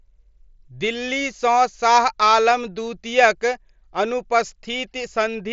दिल्लीसँ शाह आलम द्वितीयक अनुपस्थिति सन्धिक